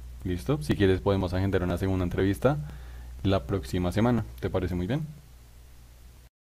¿Listo? Si quieres podemos agendar una segunda entrevista la próxima semana. ¿Te parece muy bien?